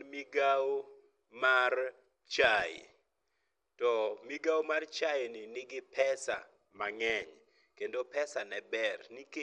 migawo mar chae. To migawo mar chae ni nigi pesa mang'eny, kendo pesa ne ber. Nikech